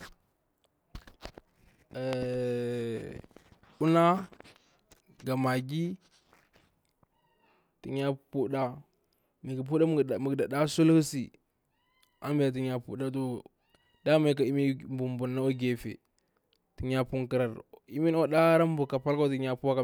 una, ga maggi tan ya pu ɗa ma ga pu ɗa ma da ɗa sulhasi, ambila tan ya pu ɗa dama yaka imi bur bur na akwa gefe, tan ya panƙarari, imi bwa ka pal tan ya panƙarari,